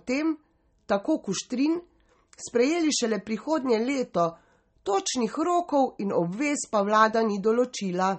tem, tako Kuštrin, sprejeli šele prihodnje leto, točnih rokov in obvez pa vlada ni določila.